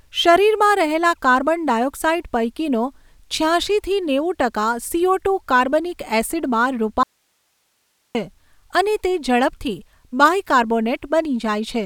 શરીરમાં રહેલા carbon dioxide પૈકીનો છ્યાશીથી નેવું ટકા સીઓટુ કાર્બનિક એસિડમાં રૂપાંતરિત છે અને તે ઝડપથી બાયકાર્બોનેટ બની જાય છે.